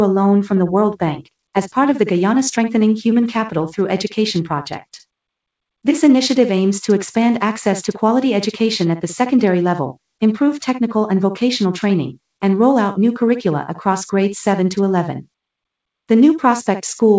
a loan from the World Bank, as part of the Guyana Strengthening Human Capital Through Education project. This initiative aims to expand access to quality education at the secondary level, improve technical and vocational training, and roll out new curricula across grades 7 to 11. The new Prospect School